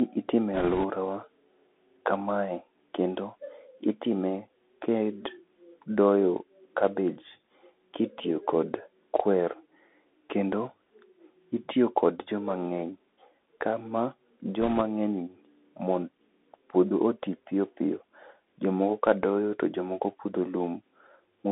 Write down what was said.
itimo e alworawa kamae kendo otime kidogo kabej kitiyo kod kwer kendo itiyo kod jomang'eny, kama jomang'enygi, mondo puodho oti piyo piyo. Jomoko ka doyo to jomoko pudho lum